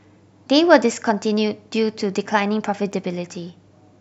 they were discontinued due to declining profitability